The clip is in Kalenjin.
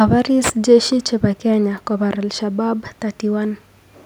Kaporis Jeshi chepo Kenya kopar Ashabaab 31